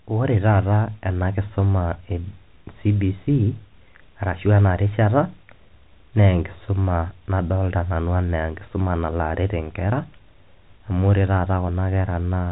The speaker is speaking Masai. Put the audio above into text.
Wore taata ena kisuma ecbc arashu enerishata naa enkisuma nadolta nanu anaa enkisuma enalaret inkera amu ore taata kuna kera naa